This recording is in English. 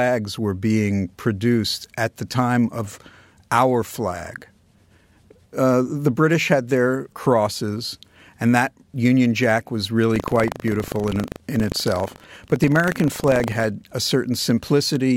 flags were being produced at the time of our flag. Uh, the British had their crosses, and that Union Jack was really quite beautiful in, in itself. But the American flag had a certain simplicity,